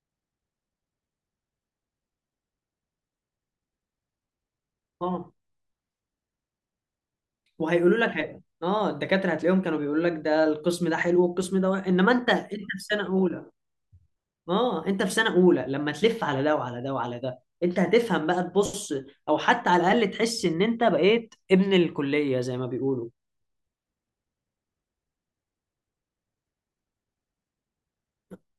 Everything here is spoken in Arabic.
اه وهيقولوا لك اه الدكاترة هتلاقيهم كانوا بيقولوا لك ده القسم ده حلو والقسم ده وحش. انما انت انت في سنة اولى اه انت في سنه اولى لما تلف على ده وعلى ده وعلى ده انت هتفهم بقى تبص او حتى على الاقل تحس ان انت بقيت ابن الكليه زي ما بيقولوا